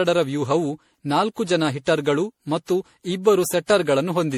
ಎರಡರ ವ್ಯೂಹವು ನಾಲ್ಕು ಜನ ಹಿಟ್ಟರ್ಗಳು ಮತ್ತು ಇಬ್ಬರು ಸೆಟ್ಟರ್ಗಳನ್ನು